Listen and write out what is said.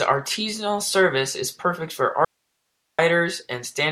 artisanal service is perfect for writers, and